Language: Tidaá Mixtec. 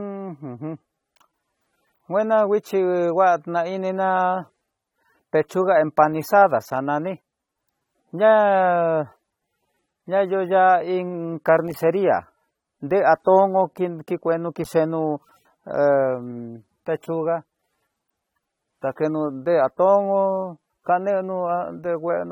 jun nguan nguixhi ngua na ininá pechuga empanizadas xanani ña ñayoña iin carniceria, de atongo kikueno ki yenó ha pechuga ta keno dee atongo, kadeno ngua nguingueno